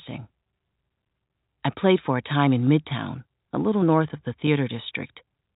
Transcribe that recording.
pressing. I played for a time in Midtown, a little north of the theater district,